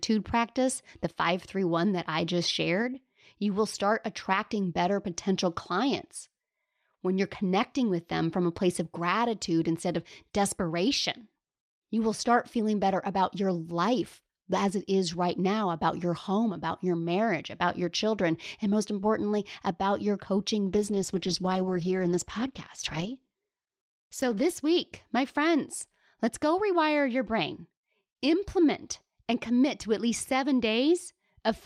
practice, the 531 that I just shared, you will start attracting better potential clients. When you're connecting with them from a place of gratitude instead of desperation, you will start feeling better about your life as it is right now, about your home, about your marriage, about your children, and most importantly, about your coaching business, which is why we're here in this podcast, right? So, this week, my friends, let's go rewire your brain, implement, and commit to at least seven days of